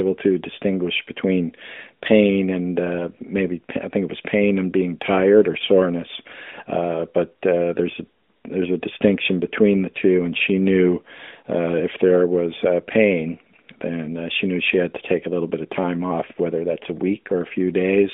able to distinguish between pain and uh, maybe I think it was pain and being tired or soreness, uh, but uh, there's a there's a distinction between the two, and she knew uh, if there was pain, then she knew she had to take a little bit of time off, whether that's a week or a few days